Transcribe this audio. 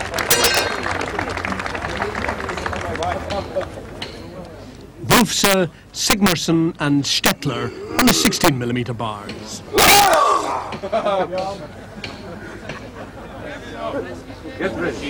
Wolfse, Sigmarsson and Stettler on the 16mm bars. Get ready.